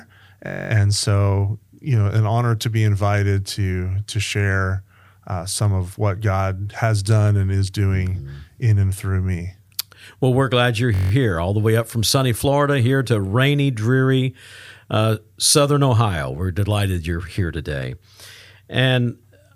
And so, you know, an honor to be invited to to share uh, some of what God has done and is doing mm-hmm. in and through me. Well, we're glad you're here, all the way up from sunny Florida here to rainy, dreary uh, southern Ohio. We're delighted you're here today. And